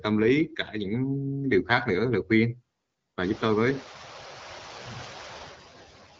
tâm lý cả những điều khác nữa lời khuyên và giúp tôi với